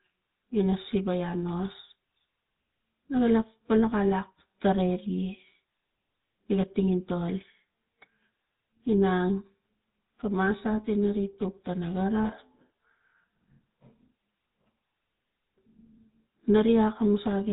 ina siva anos me ga lak pola ga lak tarai re niga tingintol inang tuman sat tarik tuk tare gun a, neri akamus